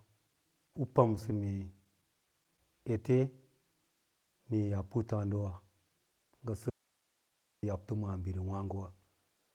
u pamsɚ mee ete mee maa puttààdiwa ngɚ sɚkɚ yubto maalirriyààgewa,